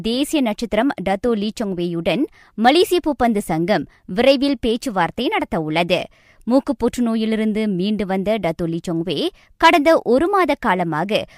தேசிய நட்சத்திரம் டத்தோ லீ சொங்வேயுடன் மலேசிய பூப்பந்து சங்கம் விரைவில் பேச்சுவார்த்தை நடத்த உள்ளது மூக்கு புற்றுநோயிலிருந்து மீண்டு வந்த டத்தோ லீ சொங்வே கடந்த ஒரு மாத காலமாக